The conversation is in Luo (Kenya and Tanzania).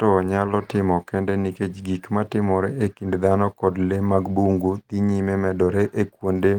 nyalo timo kende nikech gik ma timore e kind dhano kod le mag bungu dhi nyime medore e kuonde